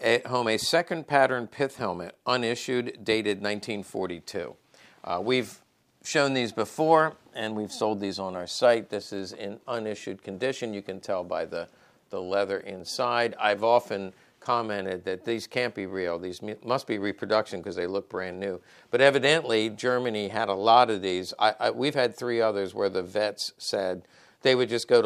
home a second pattern pith helmet, unissued, dated 1942. Uh, we've shown these before, and we've sold these on our site. This is in unissued condition. You can tell by the the leather inside. I've often commented that these can't be real. These must be reproduction because they look brand new. But evidently, Germany had a lot of these. I, I, we've had three others where the vets said they would just go to